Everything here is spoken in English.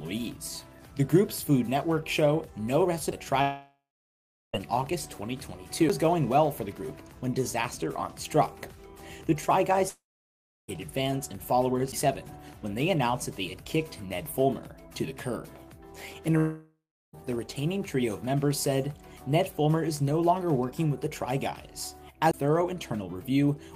employees. The group's Food Network show, No Recipe the Try in August 2022 was going well for the group when disaster on struck. The Try Guys dedicated fans and followers 27 when they announced that they had kicked Ned Fulmer to the curb. In a the retaining trio of members said, Ned Fulmer is no longer working with the Try Guys. As thorough internal review,